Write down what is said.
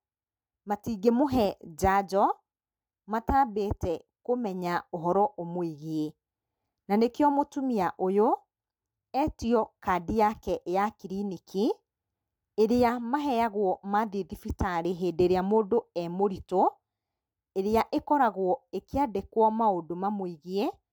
matingĩmũhe njanjo, matambĩte kũmenya ũhoro ũmũĩgiĩ, na nĩ kĩo mũtumia ũyũ, etio kandi yake ya kiriniki, ĩrĩa maheagwo mathiĩ thibitarĩ hindĩ ĩrĩa mũndũ e mũritũ, ĩrĩa ĩkoragwo ĩkĩandĩkwo maũndũ mamũĩgiĩ